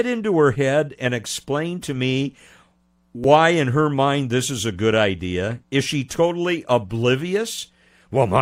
into her head and explain to me why, in her mind, this is a good idea? Is she totally oblivious? Well,